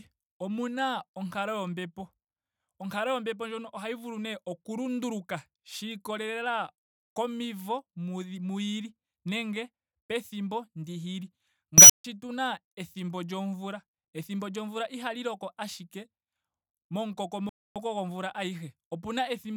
omuna onkalo yombepo. onkalo yombepo ndjono ohayi vulu nee oku lunduluka shiikolelela komimvo mu dhili yili nenge pethimbo ndi yili. Ngaashi tuna ethimbo lyomvula. Ethimbo lyomvula ihali loko ashike momukokomoko gomvula ayihe. Opena ethimbo